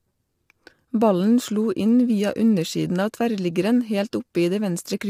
Ballen slo inn via undersiden av tverrliggeren helt oppe i det venstre